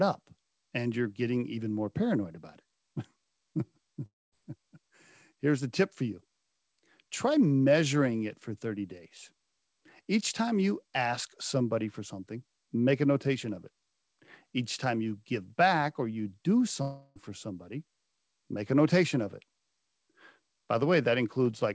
up and you're getting even more paranoid about it. Here's the tip for you try measuring it for 30 days. Each time you ask somebody for something, make a notation of it. Each time you give back or you do something for somebody, make a notation of it. By the way, that includes like